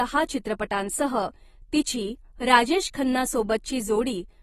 दहा चित्रपटांसह तिची राजेश खन्नासोबतची जोडी